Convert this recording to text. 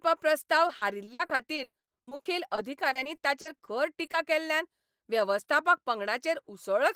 प्रस्ताव हारिल्ल्याखातीर मुखेल अधिकाऱ्यांनी ताचेर खर टिका केल्ल्यान वेवस्थापक पंगडाचेर उसळ्ळो